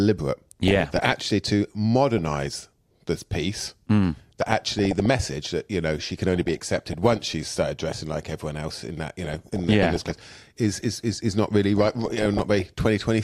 deliberate. Yeah. That actually to modernize this piece. Mm. That actually the message that you know she can only be accepted once she's started dressing like everyone else in that you know in, yeah. in this place is, is is is not really right you know not very 2023